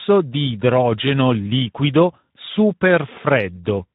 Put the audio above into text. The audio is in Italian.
di idrogeno liquido super freddo,